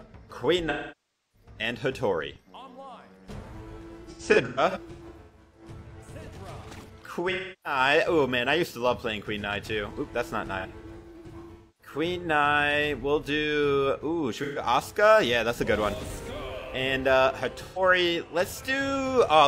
Queen and Hattori. Sidra. Queen Nai. Oh man, I used to love playing Queen Nai too. Oop, that's not Ni. Queen Nai. We'll do. Ooh, should Asuka? Yeah, that's a good one. And uh, Hattori, let's do, oh,